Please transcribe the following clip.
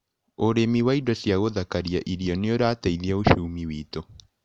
ũrĩmi wa indo ciagũthakaria irio nĩũrateithia uchumi witũ.